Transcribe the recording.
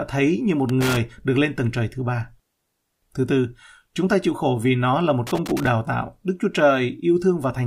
thấy như một người được lên tầng trời thứ ba. Thứ tư, chúng ta chịu khổ vì nó là một công cụ đào tạo. Đức Chúa Trời yêu thương và thành